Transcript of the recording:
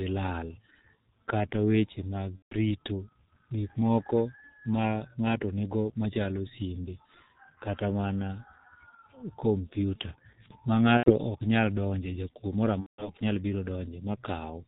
gilal, kata weche mag rito gik moko ma ngáto nigo machalo simbe, kata mana computer ma ngáto ok nyal donje, jakwo moramora ok nyal biro donje ma kau.